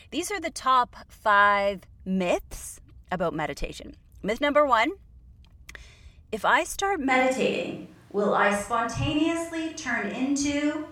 These are the top five myths about meditation. Myth number one if I start meditating, will I spontaneously turn into